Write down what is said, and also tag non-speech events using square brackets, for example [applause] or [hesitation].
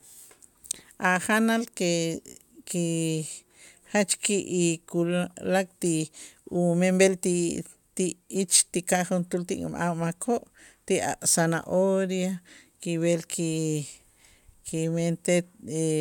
A' janal que ki jach ki' y kul la' ti umenb'el ti ti ich ti kaj juntuul ti ajmakoo' ti a' zanahoria kib'el ki- kimentej [hesitation]